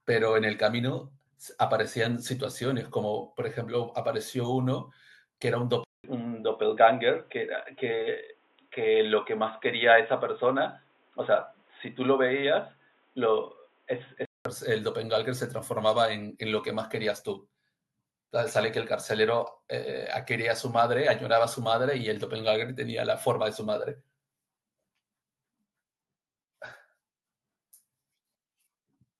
pero en el camino aparecían situaciones, como por ejemplo apareció uno que era un, doppel, un doppelganger, que, era, que, que lo que más quería esa persona, o sea, si tú lo veías, lo, es, esa, el doppelganger se transformaba en, en, lo que más querías tú. Sale que el carcelero eh, quería a su madre, añoraba a su madre y el doppelganger tenía la forma de su madre.